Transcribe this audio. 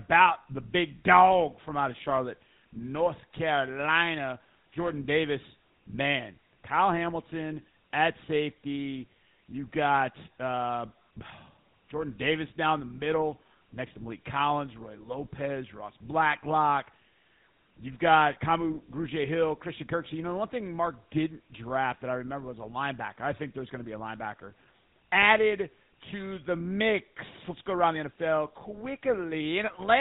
about the big dog from out of Charlotte, North Carolina, Jordan Davis. Man, Kyle Hamilton at safety. You got uh, Jordan Davis down the middle next to Maliek Collins, Roy Lopez, Ross Blacklock. You've got Kamu Grugier Hill, Christian Kirksey. You know, one thing Mark didn't draft that I remember was a linebacker. I think there's going to be a linebacker. Added to the mix. Let's go around the NFL quickly. In